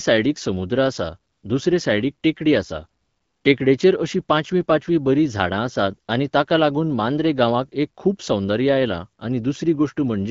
सायडीक समुद्र आसा, दुसरे सायडीक टेकडी आसा. टेकडेचेर अशीं पांचवीं पांचवीं बरीं झाडां आसात आनी ताका लागून मांद्रे गावांक एक खूब सौंदर्य आयलां, आनी दुसरी गोश्ट म्हणजे